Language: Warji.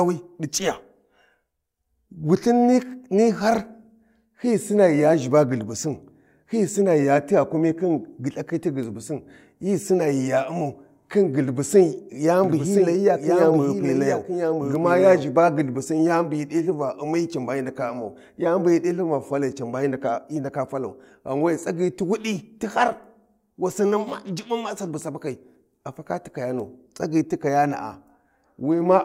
lthwi di c’iya wulthin ni har hyi sinna ghi ya zhiba ghulbusin hyi sinna tigha kummi khin gyulbakhin ti ghulbusin hyi sina ghi ya ummau khin ghulbusin yani bu hyi layiya khin yani bu hyi kwi layan gma ya zhiba ghulbusin yani bu hyi dilthin va falai can bay hi ndaka hyi ndaka falai ghan we’e tsaghi ti wudi ti har wassini tubbun masir bu safakai a fakati kayanu tsaghi ti kayana’a wi ma